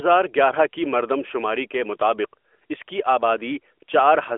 ہزار گیارہ کی مردم شماری کے مطابق اس کی آبادی چار